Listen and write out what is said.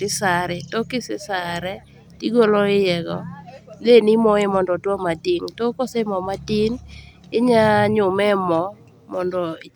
tisare to kisesare tigolo iyego. Then imoye mondo otuo matin tok kose tuo matin inya nyume emo mondo